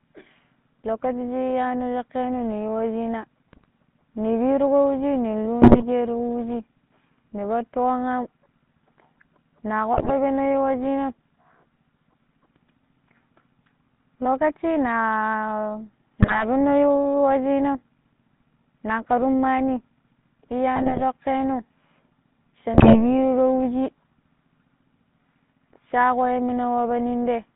lokaci shi iyano shokkeno na yii wu cina, ni piriƙo wuji nin lun ɗike ti wuji ni pattuƙon am na kpaɗɗo peno yu wa cinam lokaci na na peno yu wucina na kar tummani iyano choƙƙeno shanna piro wuji sha ho yammina waɓa non te